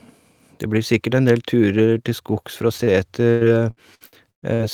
Det blir sikkert en del turer til skogs for å se etter